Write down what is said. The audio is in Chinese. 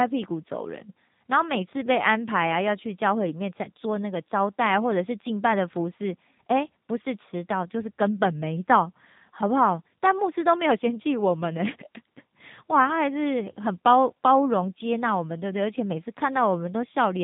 屁股走人，然后每次被安排啊要去教会里面才做那个招待或者是敬拜的服饰，哎，不是迟到就是根本没到，好不好？但牧师都没有嫌弃我们呢。哇，他还是很包包容接纳我们，对不对？而且每次看到我们都笑脸